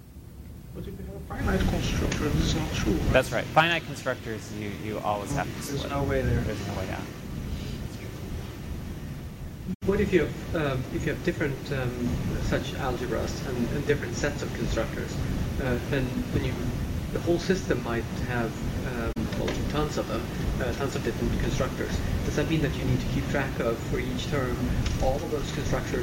But if you have a finite constructor, this is not true. Right? That's right. Finite constructors, you you always have to split. There's no way there. There's no way out what if you have uh, if you have different um, such algebras and, and, different sets of constructors, uh, then you the whole system might have um, well, tons of them, uh, tons of different constructors. Does that mean that you need to keep track of for each term all of those constructors